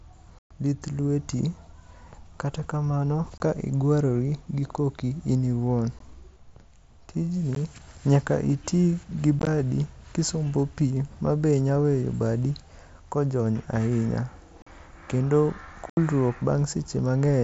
lith lweti kata kamano ka igwarori gi koki in iwuon. Tijni nyaka itii gi badi kisombo pii mabe nya weyo badi kojony ahinya kendo kulruok bang seche mangeny